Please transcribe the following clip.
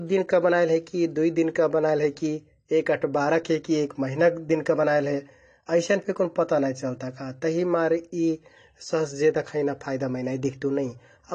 दिनका बनाइल है कि, दुइ दिनका बनाइल है कि, एक अठ्बारक हे कि, एक महिनाक दिनका बनाइल हे । अइसन फेकुन पता नाइ चलता का तहिमारे यि सस जेदा खैना फाइदा मै नाइ दिख्तुँ नै ।